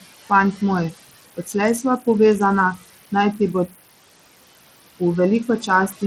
fant moj, odslej sva povezana, naj ti bo v veliko čast